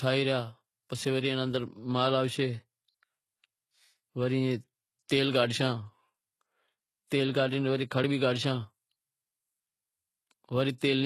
ٹھائے رہیا پسے وڑی اینا اندر مال آوشے وری ایئں تیل کاڈھشاں، تیل کاڈہے وڑے کھڑ بھی کاڈھشاں، وری تیل ری